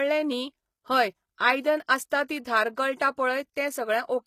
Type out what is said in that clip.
कळ्ळें न्ही हय आयदन आसता ती धार गळटा पळय तें सगळें